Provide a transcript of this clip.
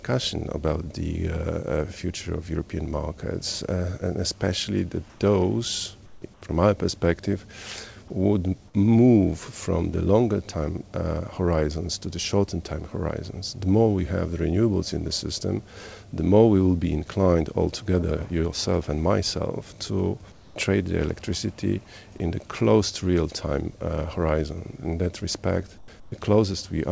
discussion about the uh, uh, future of European markets, and especially the those from my perspective, would move from the longer time uh, horizons to the shortened time horizons. The more we have the renewables in the system, the more we will be inclined altogether, yourself and myself, to trade the electricity in the closed real-time uh, horizon. In that respect, the closest we